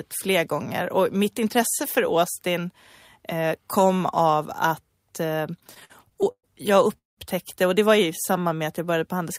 fler gånger och mitt intresse för Austin eh, kom av att eh, jag upptäckte, och det var i samband med att jag började på